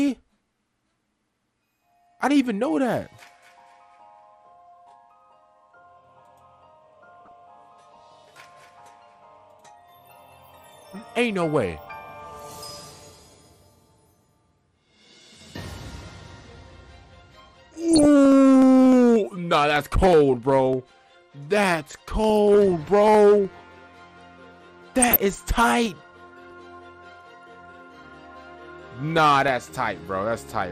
I didn't even know that. Ain't no way. Ooh, nah, that's cold, bro. That's cold, bro. That is tight. Nah, that's tight, bro. That's tight,